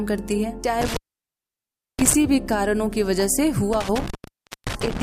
करती है चाहे किसी भी कारणों की वजह से हुआ